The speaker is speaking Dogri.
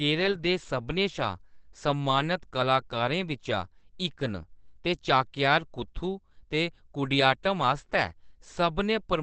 केरल दे सभनें शा सम्मानत कलाकारें बिच्चा इक न ते चाक्यार कूथु ते कुडियाट्टम आस्तै सभनें